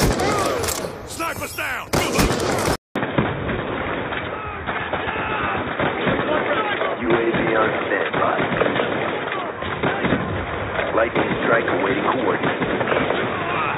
on standby. Lightning strike awaiting coordinates.